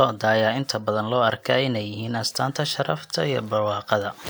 lo'da ayaa inta badan loo arkaa inay yihiin astaanta sharafta iyo barwaaqada.